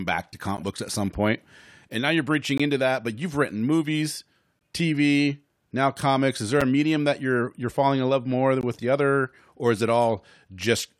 back to comic books at some point. And now you're breaching into that. But you've written movies, TV, now comics. Is there a medium that you're you're falling in love more with the other, or is it all just